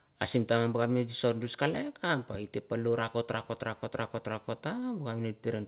ah sim time buh capnist sorle dis cahlai kaph, ah iteh paloh rakot, rakot, rakot, rakot, rakot, rakot rah buh capnist gite rah